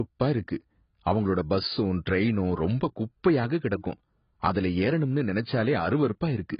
வெறுப்பா இருக்கு. அவங்களோட பஸ்ஸும் ட்ரெயினும் ரொம்ப குப்பையாக கிடக்கும், அதுல ஏறனும்னு நெனச்சாலே அருவருப்பா இருக்கு.